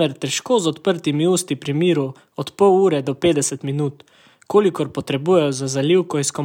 težko z odprtimi usti pri miru od pol ure do petdeset minut, kolikor potrebujejo za zalivko iz